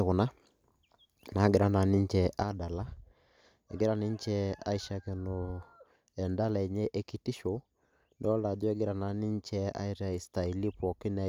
kuna, naagira naa ninche aadala. egira ninche aishakenoo edala enye ekitisho. idoolta ajo egira naa ninche aitayu istaaili pookin